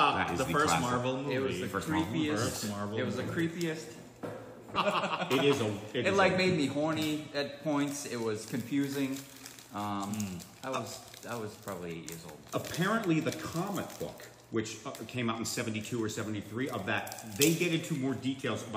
the, the, first classic. Marvel movie. It was the, creepiest. Marvel. Marvel it was movie. the creepiest it is a. It, it is like a, made me horny at points. It was confusing. Um, mm. I was uh, I was probably eight years old. Apparently, the comic book, which uh, came out in '72 or '73, of that they get into more details